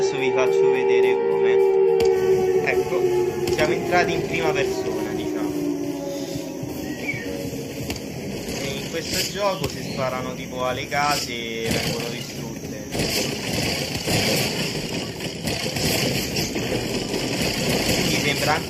vi faccio vedere come ecco siamo entrati in prima persona questo gioco si sparano tipo alle case e vengono distrutte mi sembra